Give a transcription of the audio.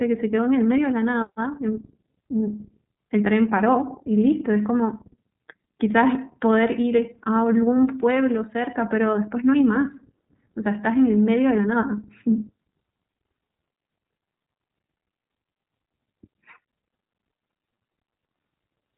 que se quedó en el medio de la nada. en- en- el tren paró y listo. Es como quizás poder ir a algún pueblo cerca, pero después no hay más. O sea, estás en el medio de la nada.